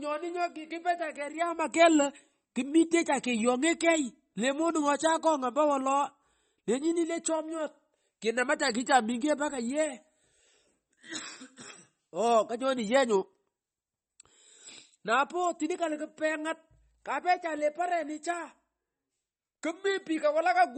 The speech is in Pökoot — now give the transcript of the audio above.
nyoni nyikipecha keryama ket lo kmitecha keyongee kegh le monungo chii akonga omopwolo lenyini le chomnyesh knomacha kchicha mingech mpaka yee kurogh ooh nganyoni yee nyu ngututa ng’ulyan napo tini kaluku penga karecha le parenicha kni piko walaka